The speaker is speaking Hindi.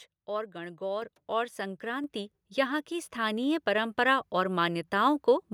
और गणगौर और संक्रांति यहाँ की स्थानीय परंपरा और मान्यताओं को